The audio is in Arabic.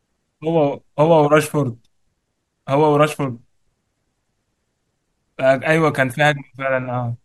هو هو وراشفورد هو وراشفورد آه، ايوه كان في هجمه فعلا اه